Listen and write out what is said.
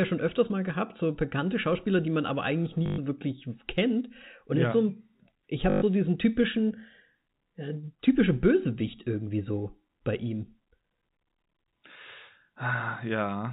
ja schon öfters mal gehabt, so bekannte Schauspieler, die man aber eigentlich nie so wirklich kennt. Und ja. ist so ein, ich habe so diesen typischen, äh, typische Bösewicht irgendwie so bei ihm. Ah, ja,